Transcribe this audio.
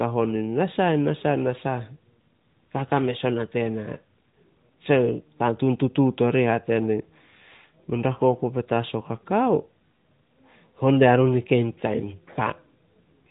ka hon in nasa-nasa-nasah, kaka mes ona tena. Katun tutuut orih hate die, mun rako oku petas o kakao, hon dia run ni kainkain ka,